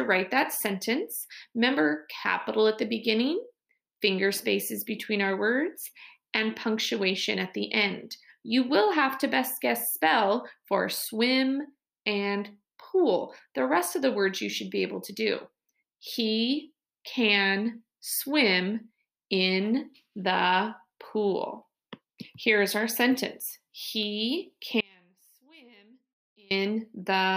write that sentence. Remember, capital at the beginning, finger spaces between our words, and punctuation at the end. You will have to best guess spell for swim and pool. The rest of the words you should be able to do. He can swim in the pool. Here's our sentence He can in the